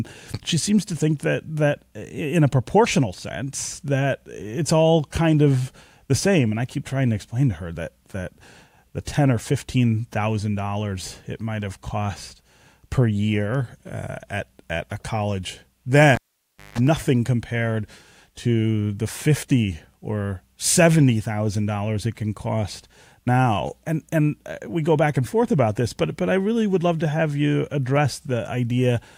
she seems to think that that in a proportional sense that it's all kind of the same and i keep trying to explain to her that that the ten or fifteen thousand dollars it might have cost per year uh, at at a college then nothing compared to the fifty or seventy thousand dollars it can cost now. And and uh, we go back and forth about this, but but I really would love to have you address the idea